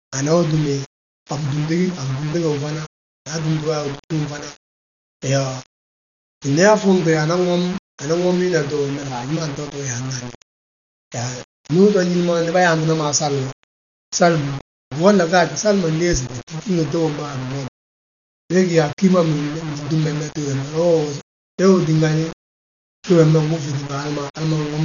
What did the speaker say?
unan wi gúmti a gitúmti ginfana. Nda atúmti wi a gitúmti ginfana, iyoo, nda afuuŋte, anwomi wina, anan wom wina tíw wembe doroŋ haji ma antoti wi yaatina. Yaa ndu uto ñín mo ndi bâyaantina mo a sali wo, sal, sal bigolla gaaj ndiisi, biti gí ngi tíw bàa ma binwomi. Wee gí yaa bgí ma bintúm bembe tíw wembe, wee wi uwos, wee wi tíngani tíw wembe wi nwúfliti ngi hal ma. Hali ma nwomi